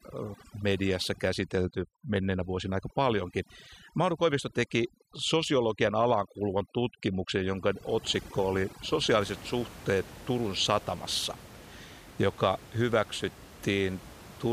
mediassa käsitelty menneenä vuosina aika paljonkin. Mauno Koivisto teki sosiologian alaan kuuluvan tutkimuksen, jonka otsikko oli Sosiaaliset suhteet Turun satamassa, joka hyväksyttiin